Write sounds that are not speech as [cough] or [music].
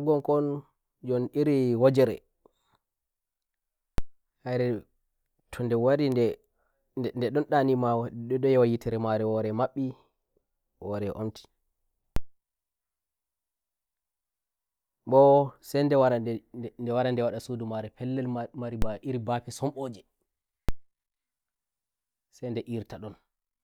shaggon konjoni iri wajerehaire tonde wari [hesitation] nde don dani ma [hesitation] dum don wi'a wai yitere mare wore e mabbi wore e ontibo sai [hesitation] nde wara nde wada sudu mare pellel [hesitation] mari ba bafe sombo jesai nde irta